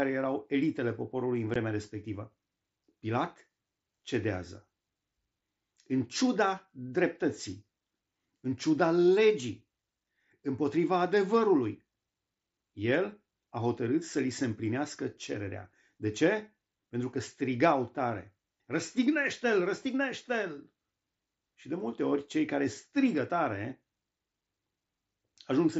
care erau elitele poporului în vremea respectivă. Pilat cedează. În ciuda dreptății, în ciuda legii, împotriva adevărului, el a hotărât să li se împlinească cererea. De ce? Pentru că strigau tare. Răstignește-l! Răstignește-l! Și de multe ori cei care strigă tare ajung să